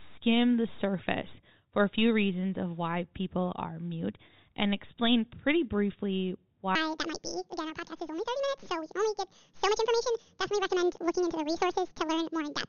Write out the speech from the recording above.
skim the surface for a few reasons of why people are mute and explain pretty briefly why that might be. Again, our podcast is only 30 minutes, so we can only get so much information, definitely recommend looking into the resources to learn more in depth.